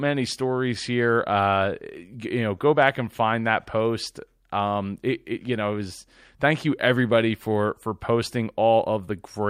many stories here uh, you know go back and find that post um, it, it you know it was thank you everybody for for posting all of the great